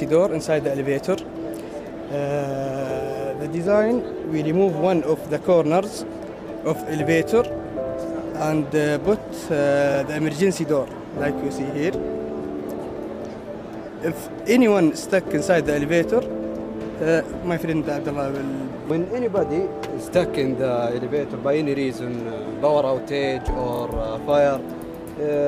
door inside the elevator. Uh, the design, we remove one of the corners of elevator and uh, put uh, the emergency door, like you see here. If anyone stuck inside the elevator, uh, my friend Abdullah will. When anybody is stuck in the elevator by any reason, uh, power outage or uh, fire,